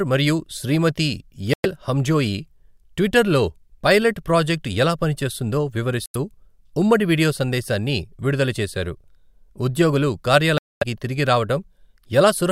మరియు శ్రీమతి హమ్జౌయి ట్విట్టర్లో pilot project ఎలా పని చేస్తుందో వివరిస్తూ ఉమ్మడి వీడియో సందేశాన్ని విడుదల చేశారు. ఉద్యోగులు కార్యాలయానికి తిరిగి రావడం ఎలా